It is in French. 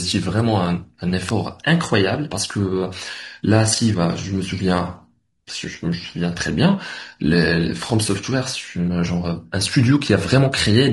vraiment un, un effort incroyable parce que Là, si, bah, je me souviens, parce que je me souviens très bien, les, les From Software, c'est une- genre, euh, un studio qui a vraiment créé